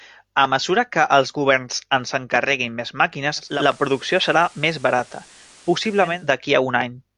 A mesura que els governs ens encarreguin més màquines, la producció serà més barata, possiblement d'aquí a un any.